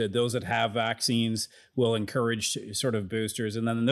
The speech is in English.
those that have vaccines will encourage sort of boosters, and then those